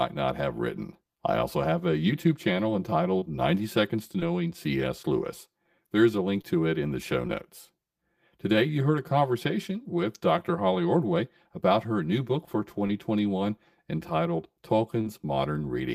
not have written. I also have a YouTube channel entitled 90 Seconds to Knowing C.S. Lewis. There's a link to it in the show notes. Today, you heard a conversation with Dr. Holly Ordway about her new book for 2021 entitled Tolkien's Modern Reading.